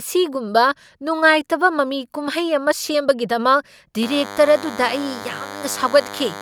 ꯑꯁꯤꯒꯨꯝꯕ ꯅꯨꯡꯉꯥꯏꯇꯕ ꯃꯃꯤ ꯀꯨꯝꯍꯩ ꯑꯃ ꯁꯦꯝꯕꯒꯤꯗꯃꯛ ꯗꯤꯔꯦꯛꯇꯔ ꯑꯗꯨꯗ ꯑꯩ ꯌꯥꯝꯅ ꯁꯥꯎꯒꯠꯈꯤ꯫